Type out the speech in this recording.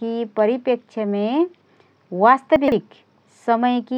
परिपेक्ष्यमे वास्तविक समयकी